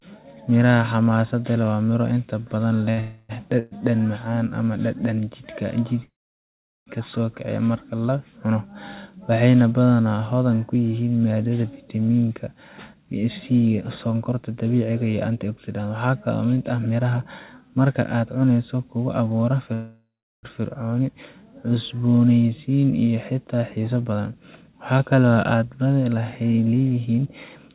Midhaha xamaasadda leh waa miro inta badan leh dhadhan macaan ama dhanaan oo jidhka kicisa marka la cuno, waxayna badanaa ka hodan yihiin maadada fiitamiinta C, sokorta dabiiciga ah, iyo antioxidants. Waxaa ka mid ah miraha marka aad cunayso kugu abuura dareen firfircooni, cusbooneysi iyo xitaa xiiso badan. Waxaa kale oo ay badi ahaan leeyihiin